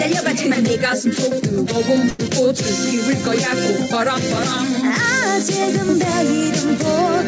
달려봤지만 내 가슴 속 뜨거운 불꽃을 피울 거야 꼭바람 바람 아직은 내 이름보다는